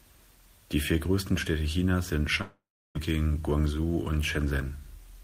Die vier größten Städte Chinas sind Peking, Guangzhou und Shenzhen.